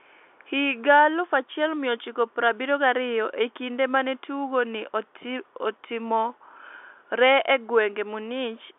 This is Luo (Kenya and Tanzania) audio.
Higa 1972 e kinde mane tugo ni otiomore e gweng Munich